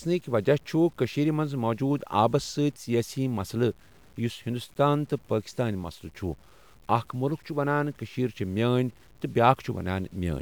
آسنکؠ وجہہ چھُ کشیرِ مَنٛز موجود آبس سۭتۍ سیاسی مسئلہ یوسہ ہندۄستٲنۍ تہ پاکستٲنۍ مسئلہ چھُ اَکھ مُلُک چھُ ونان کشیر چھِ میٲنۍ تہ بؠاکھ چھُ ونان میٲنۍ۔